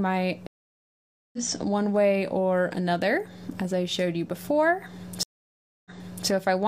my one way or another, as I showed you before. So if I